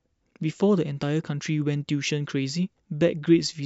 before the entire country went tuition crazy bad grades